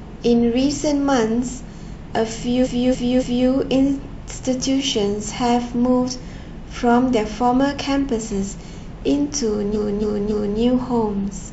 in recent months a few institutions have moved from their former campuses into new homes